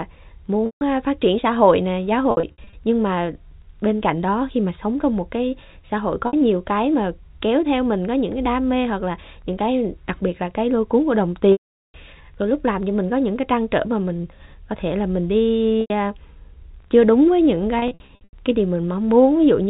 ạ à. muốn phát triển xã hội nè giáo hội nhưng mà bên cạnh đó khi mà sống trong một cái xã hội có nhiều cái mà kéo theo mình có những cái đam mê hoặc là những cái đặc biệt là cái lôi cuốn của đồng tiền rồi lúc làm cho mình có những cái trăn trở mà mình có thể là mình đi à, chưa đúng với những cái cái điều mình mong muốn ví dụ